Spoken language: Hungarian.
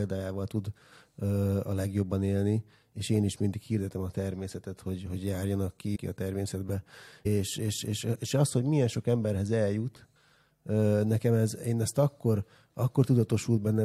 példájával tud ö, a legjobban élni, és én is mindig hirdetem a természetet, hogy, hogy járjanak ki, ki a természetbe. És, és, és, és az, hogy milyen sok emberhez eljut, Nekem ez, én ezt akkor, akkor tudatosult bennem,